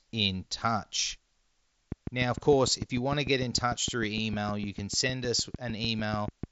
in touch. Now, of course, if you want to get in touch through email, you can send us an email